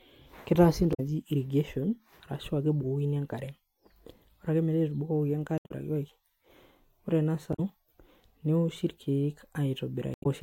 kitaasi entoki naji irrigation arashua kebukokini enkare ore ake metaa etubukokoki enkare aitobiraki ai ore ena saa neoshi irkeek aitobiraki aosh